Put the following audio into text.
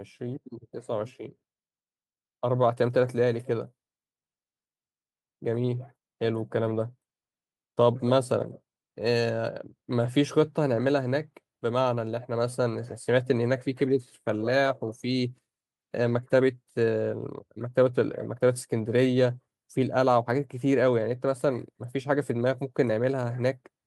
29 أربع أيام تلات ليالي كده جميل حلو الكلام ده طب مثلا آه ما فيش خطة هنعملها هناك بمعنى اللي احنا مثلا سمعت إن هناك في كبدة الفلاح وفي آه مكتبة آه مكتبة ال- مكتبة اسكندرية في القلعة وحاجات كتير قوي يعني أنت مثلا ما فيش حاجة في دماغك ممكن نعملها هناك